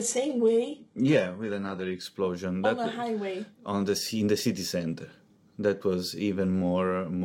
The same way? Yeah, with another explosion. On that, a highway? On the, in the city center. That was even more,